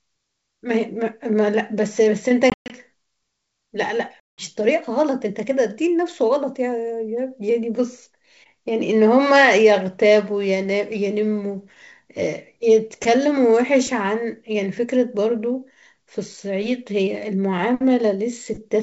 ما, ما, ما لا بس بس انت كده لا لا مش طريقة غلط انت كده الدين نفسه غلط يا يا يعني بص يعني ان هما يغتابوا ينا- ينموا آه، يتكلموا وحش عن يعني فكرة برضو في الصعيد هي المعاملة للستات